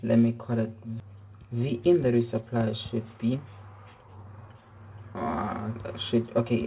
let me call it v v in that we supply should be Ah, should okay